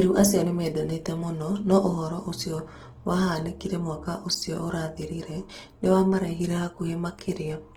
acio nĩmendanĩte mũno, no ũhoro ũcio wahanĩkire mwaka ũcio ũrathĩrĩre nĩ wamarehire hakuhĩ makĩria.